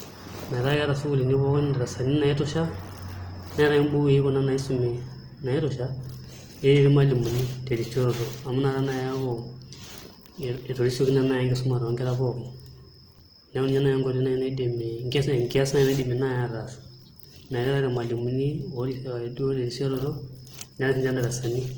metaa keeta isukuulini pookin indarasani naitosha neetai mbukui kuna naisumi naitusha netii irmalimuni terisioroto amu inakata naai eeku itorisioki naa naai enkisuma toonkera pookin, neeku ninye naa naai enkoitoi naidimi enkias naai naidimi naai ataas metaa eetai irmalimuni oorisio ashu duo terisioroto neetai siinche indarasani